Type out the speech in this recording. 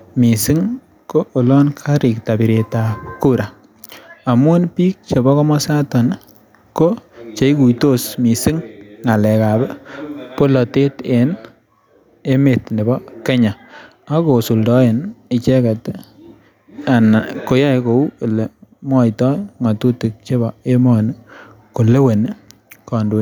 missing ko olon karikta biretab kura amun biik chebo komosaton ko cheikuitos missing ng'alek ab bolotet en emet nebo Kenya ak kosuldoen icheket ana koyoe kou elemwoitoo ng'otutik chebo emoni koleweni kandoindet